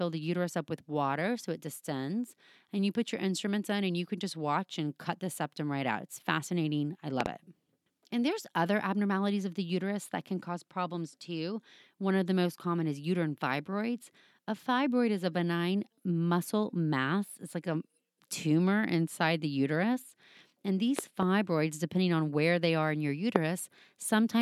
fill the uterus up with water so it distends. And you put your instruments in and you can just watch and cut the septum right out. It's fascinating. I love it. And there's other abnormalities of the uterus that can cause problems too. One of the most common is uterine fibroids. A fibroid is a benign muscle mass, it's like a tumor inside the uterus. And these fibroids, depending on where they are in your uterus, sometimes